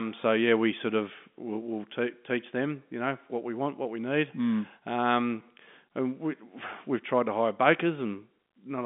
so yeah, we sort of we'll, we'll te- teach them, you know, what we want, what we need. Mm. Um, and we, we've tried to hire bakers, and not